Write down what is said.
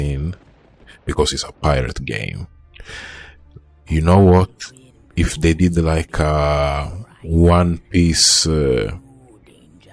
seen because it's a pirate game. You know what? if they did like a uh, one piece uh,